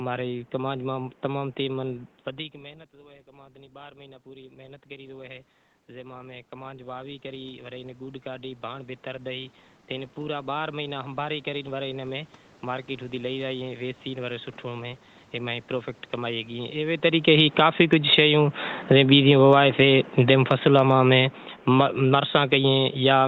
جے ماں ودھیک محنت ہوئے باہرا مہینا پوری محنت کری ریو ہوئے جے ماں کماند واڈھی گڈ کاڈھی بھانڑ بھتر ڈئی اے نوں پورا بارہا مہینڑاں ہنبھارے کرے ورے ایئے میں واڈھے ویسے سوٹھو پرافٹ کمائی گیئے ایوں طریقے ہی کافی کجھ شیوں بیزوں وہاویسیں جے ماں مرساں جاں